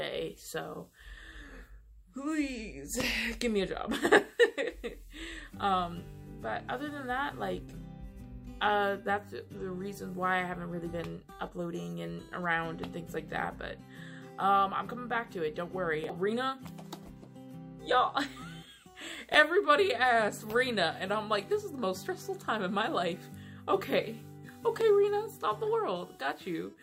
Monday, so please give me a job. um, but other than that, like, uh, that's the reason why I haven't really been uploading and around and things like that. But um, I'm coming back to it. Don't worry, Rena. Y'all, everybody asked Rena, and I'm like, this is the most stressful time in my life. Okay okay, Rena, stop the world. Got you.